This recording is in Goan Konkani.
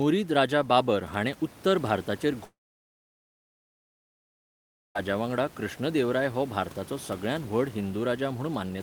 तैमुरीद राजा बाबर हाणें उत्तर भारताचेर घुरी राजावांगडा कृष्णदेवराय हो भारताचो सगळ्यांत व्हड हिंदू राजा म्हूण मान्यताय